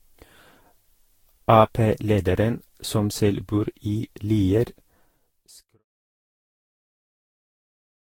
Ap-lederen, som selv bor i Lier, skrøt av ølet